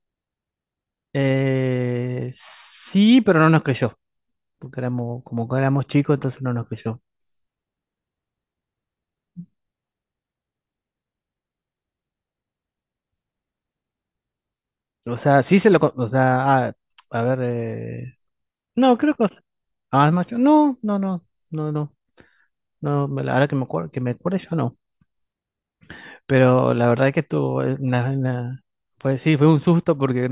eh, sí, pero no nos creyó. Porque éramos, como que éramos chicos, entonces no nos creyó. O sea, sí se lo. co- O sea, ah, a ver. eh, No, creo que... Ah, es macho. No, no, no, no, no. No, me- la que me acuerdo, que me acuerdo yo no. Pero la verdad es que estuvo eh, una, una- pues sí, fue un susto porque